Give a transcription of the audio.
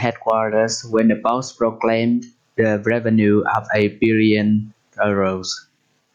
headquarters when the boss proclaimed the revenue of a billion euros.